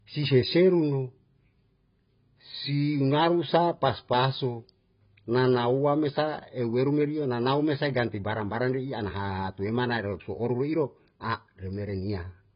Sise seru nu si unaru sa pas pasu nanau ua mesa eu weru meri yau nanau mesa ganti barang barang de'i ana ha tue mana rop so'oru re iro a re mere nia.